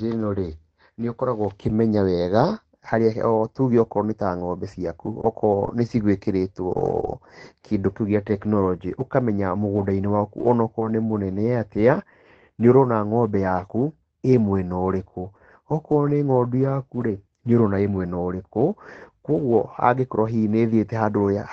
ĩno rĩ, nĩ ũkoragwo ũkĩmenya wega harĩa tuge okorwo nĩ ta ng'ombe ciaku okorwo nĩ cigwikiritwo kiũndũ kĩu gia tekinoronjĩ, ũkamenya mũgũnda-inĩ waku onokorwo nĩ mũnene atĩa, nĩ ũrona ng'ombe yaku ĩ mwena ũrĩkũ. Okorwo nĩ ng'ondu yaku rĩ, nĩ ũrona ĩ mwena ũrĩkũ. Koguo angĩkorwo hihi nĩ ĩthiĩte handũ